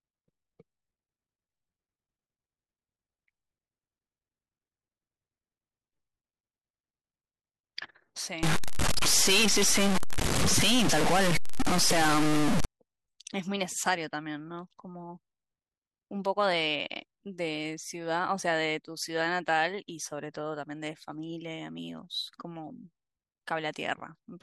sí, sí, sí, sí. Sí, tal cual. O sea, mm, es muy necesario también, ¿no? Como un poco de, de ciudad, o sea, de tu ciudad natal y sobre todo también de familia y amigos. Como. cable a tierra, me